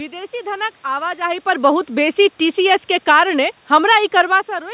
विदेशी धनक आवाजाही पर बहुत बेसी टी.सी.एस. के कारणेँ हमरा ई करबासँ